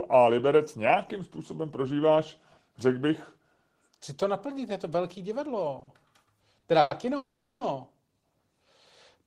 a Liberec nějakým způsobem prožíváš, řekl bych, si to naplnit, je to velký divadlo. Teda kino.